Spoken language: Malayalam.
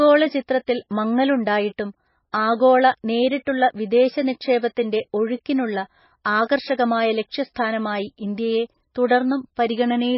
ആഗോള ചിത്രത്തില്‍ മങ്ങലുണ്ടായിട്ടും ആഗോള നേരിട്ടുള്ള വിദേശ നിക്ഷേപത്തിന്‍റെ ഒഴുക്കിനുള്ള ആകർഷകമായ ലക്ഷ്യസ്ഥാനമായി ഇന്ത്യയെ തുടർന്നും പരിഗണനയിലുണ്ട്.